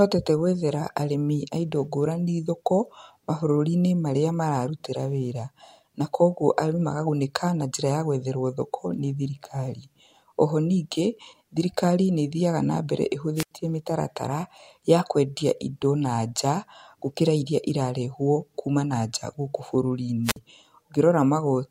ĩhotete gwethera arĩmi a indo ngũrani thoko, mabũrũri-inĩ marĩa mararutĩra wĩra. Na koguo arĩmi makagunĩka na njĩra ya gwetherwo thoko nĩ thirikari. Oho ningĩ, thirikari nĩ ĩthiaga na mbere ĩhũthĩtie mĩtaratara, ya kwendia indo na nja, gũkĩra irĩa irarehwo kuma na nja gũkũ bũrũri-inĩ. Ngĩrora magooti,